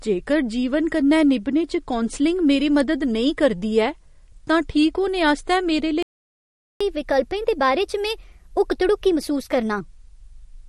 जेकर जीवन कन्नै निभने च कौंसलिंग मेरी मदद नेईं करदी ऐ तां ठीक होने आस्तै मेरे लेई विकल्पें दे बारे च में हुक्क धड़ुक्की मसूस करनां।